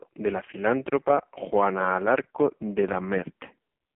de la filántropa Juana Alarco de Dammert.